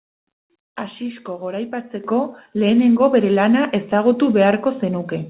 Asisko goraipatzeko lehenengo bere lana ezagutu beharko zenuke.